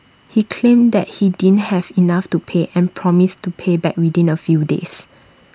he claimed that he didn't have enough to pay and promised to pay back within A few days